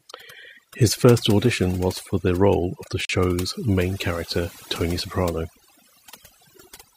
His first audition was for the role of the show's main character, Tony Soprano.